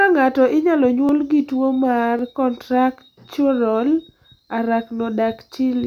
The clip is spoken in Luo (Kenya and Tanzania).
ng'ato inyalo nyuol gi tuwo mar contractural arachnodactyly?